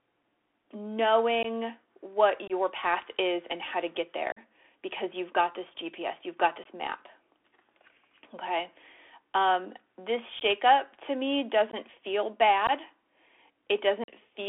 knowing what your path is and how to get there because you've got this GPS, you've got this map. Okay. Um, this shakeup to me doesn't feel bad. It doesn't